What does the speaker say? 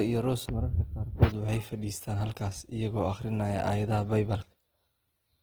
iyo Rose mararka qaarkood waxay fadhiistaan ​​halkaas iyagoo akhrinaya aayadaha Baybalka.